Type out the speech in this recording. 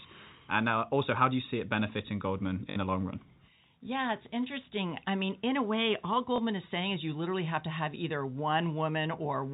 And uh, also, how do you see it benefiting Goldman in the long run? Yeah, it's interesting. I mean, in a way, all Goldman is saying is you literally have to have either one woman or